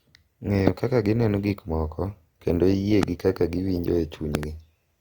Ng’eyo kaka gineno gik moko kendo yie gi kaka giwinjo e chunygi.